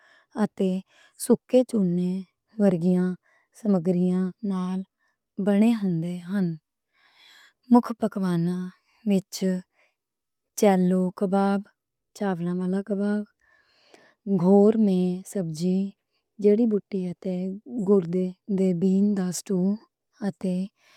اتے سُکے چنے ورگیاں سمگریاں نال بنے ہوندے ہن۔ مکھ پکواناں وچ چیلو کباب، چاولاں والا کباب، گورمہ سبزی، لوبیا تے کِڈنی بینز دا سٹو اتے